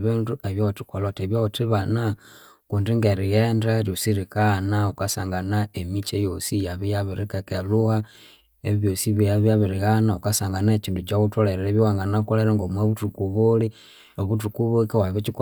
bindu ebyawuthikolhawuthi ebyawuthibana kundi ngerighenda ryosi rikaghana wukasangana emikyi yosi yabwayabikekelhuha, ebyosi byabya byabirighana. Wukasangana ekyindu kya wutholere eribya wangina kolera ngomwabuthuku buli obuthuku buke iwabikyikolera